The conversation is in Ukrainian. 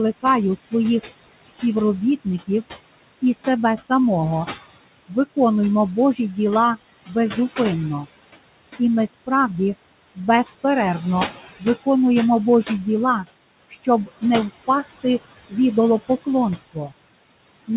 закликаю своїх співробітників і себе самого, виконуймо Божі діла безупинно, і ми справді безперервно виконуємо Божі діла, щоб не впасти в ідолопоклонство. Наша